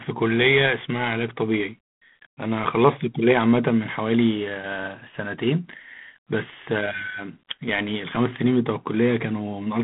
في كلية اسمها علاج طبيعي انا خلصت الكلية عامة من حوالي أه سنتين بس أه يعني الخمس سنين بتوع الكلية كانوا من